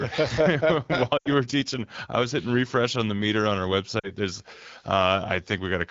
while you were teaching, I was hitting refresh on the meter on our website. There's, uh, I think we got a